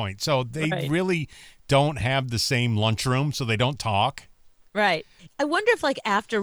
point. So they right. really don't have the same lunchroom, so they don't talk. Right. I wonder if, like, after